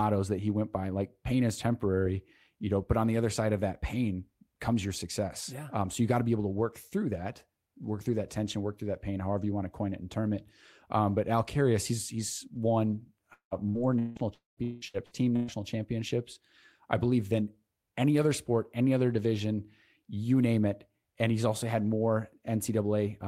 mottos that he went by, like pain is temporary, you know, but on the other side of that pain comes your success. Yeah. Um, so you got to be able to work through that, work through that tension, work through that pain, however you want to coin it and term it. Um, but Al Carius, he's he's won more national championships, team national championships, I believe, than any other sport, any other division, you name it. And he's also had more NCAA uh,